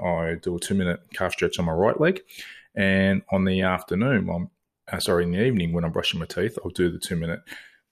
I do a two minute calf stretch on my right leg, and on the afternoon I'm uh, sorry, in the evening when I'm brushing my teeth, I'll do the two minute